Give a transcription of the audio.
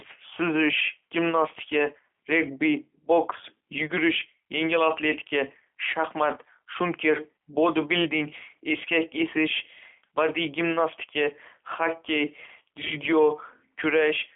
suzish, gimnastika, regbi, boks, yugurish, yengil atletika, shaxmat, shnuker, bodibilding, eshkak eshish, badiiy gimnastika, hokkey, dzyudo, kurash,